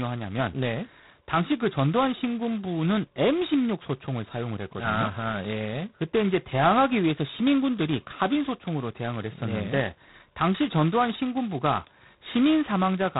중요하냐면 네. 당시 그 전두환 신군부는 M16 소총을 사용을 했거든요. 아하, 예. 그때 이제 대항하기 위해서 시민군들이 카빈 소총으로 대항을 했었는데 예. 당시 전두환 신군부가 시민 사망자